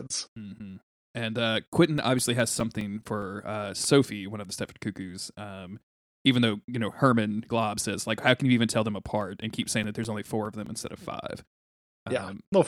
kids. Mm-hmm. And uh, Quentin obviously has something for uh, Sophie, one of the Stepford Cuckoos. Um, even though you know Herman Glob says like, how can you even tell them apart and keep saying that there's only four of them instead of five? Um, yeah, a little